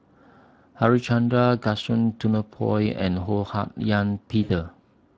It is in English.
Harichandra Gaston Dutronquoy and Ho Hak Ean Peter